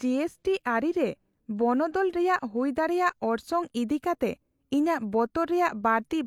ᱡᱤᱹ ST ᱟᱹᱨᱤ ᱨᱮ ᱵᱚᱱᱚᱫᱚᱞ ᱨᱮᱭᱟᱜ ᱦᱩᱭ ᱫᱟᱲᱮᱭᱟᱜ ᱚᱨᱥᱚᱝ ᱤᱫᱤ ᱠᱟᱛᱮ ᱤᱧᱟᱹᱜ ᱵᱚᱛᱚᱨ ᱨᱮᱭᱟᱜ ᱵᱟᱹᱲᱛᱤ